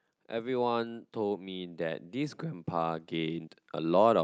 everyone told me that this grandpa gained a lot of